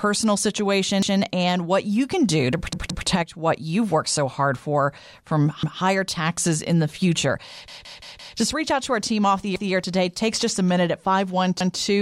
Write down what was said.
personal situation and what you can do to protect what you've worked so hard for from higher taxes in the future. Just reach out to our team off the air today. It takes just a minute at 512